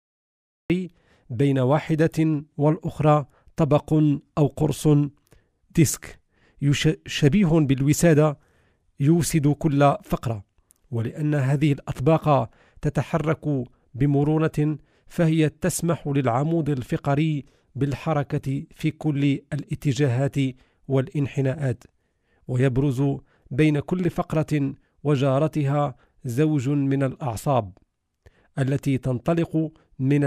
الفقري بين واحدة والأخرى طبق أو قرص ديسك شبيه بالوسادة يوسد كل فقرة ولأن هذه الأطباق تتحرك بمرونة فهي تسمح للعمود الفقري بالحركه في كل الاتجاهات والانحناءات ويبرز بين كل فقره وجارتها زوج من الاعصاب التي تنطلق من